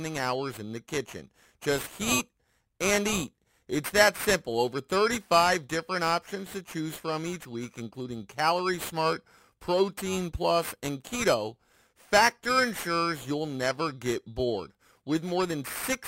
hours in the kitchen. Just heat and eat. It's that simple. Over 35 different options to choose from each week, including Calorie Smart, Protein Plus, and Keto. Factor ensures you'll never get bored with more than 60